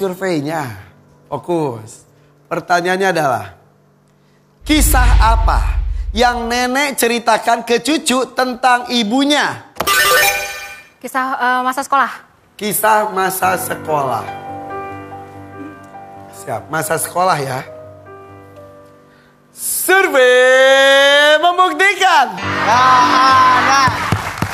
surveinya. Fokus. Pertanyaannya adalah, kisah apa yang nenek ceritakan ke cucu tentang ibunya? Kisah uh, masa sekolah. Kisah masa sekolah. Siap, masa sekolah ya. Survei membuktikan. Gak ada.